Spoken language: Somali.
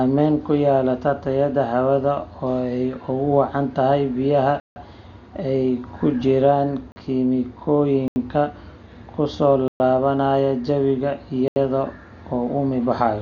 Saamayn ku yeelata tayada hawada oo ay ugu wacan tahay biyaha ay ku jiraan kiimikooyinka ku soo laabanaya jawiga iyada oo uumi baxayo.